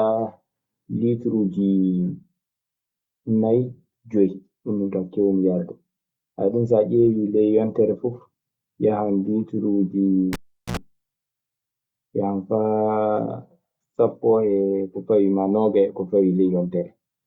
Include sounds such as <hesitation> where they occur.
lituruuji nay, joy. Ɗun min kaa keewmi yarde. <hesitation> so a ƴeeƴii ley yontere fuf, yahan liituruuji, yahan faa sappo e ko fawi maa noogay e ko fawi ley yontere.